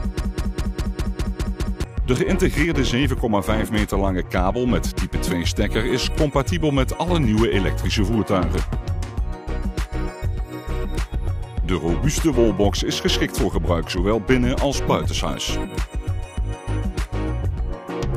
De geïntegreerde 7,5 meter lange kabel met type 2 stekker is compatibel met alle nieuwe elektrische voertuigen. De robuuste wallbox is geschikt voor gebruik zowel binnen als buitenshuis.